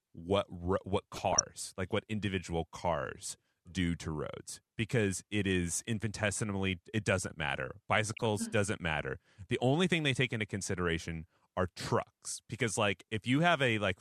what what cars, like what individual cars do to roads because it is infinitesimally it doesn't matter. Bicycles mm. doesn't matter. The only thing they take into consideration are trucks because like if you have a like